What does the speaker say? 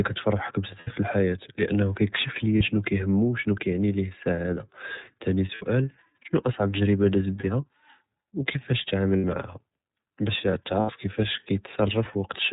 كتפרחכ בזאף פי אלחייאה, חיתו כיכשף לִי שנו כיהמו ו שנו כיעני ליה אִלסעאדה. תאני סואל, שו אצ'עב תַג'רבה דאז בהא, ו כיפאש תְעַאמַל מעהא, באש תערף כיפאש כיתְסַרְף וַקְת